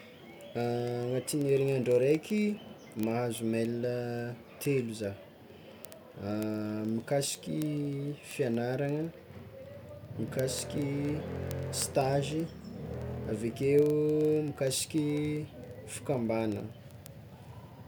Agnatin'ny herigniandro araiky mahazo mail telo zah mikasiky fiagnarana, mikasiky stage, avekeo mikasiky fikambana.